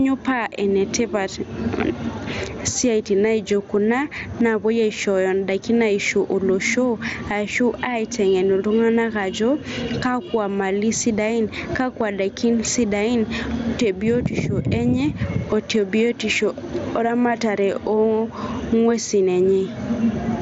kanyio paa enetipat siaitin naijo kuna napuoi aishooyo indaikin aisho olosho ashu aiteng'en iltung'anak ajo kakwa mali isidain kakwa daikin sidai tebiotisho enye otebiotisho oramatare oo ong'uesin enye.